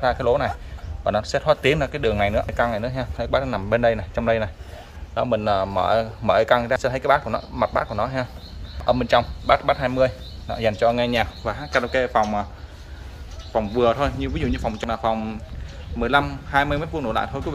ra cái lỗ này và nó sẽ thoát tiến ra cái đường này nữa ai căng này nữa ha thấy bát nó nằm bên đây này trong đây này đó mình à, mở mở ai căng ra sẽ thấy cái bát của nó mặt bát của nó ha âm bên trong bát bát 20 đó, dành cho nghe nhạc và hát karaoke phòng à, phòng vừa thôi như ví dụ như phòng là phòng 15 20 mét vuông đổ lại thôi quý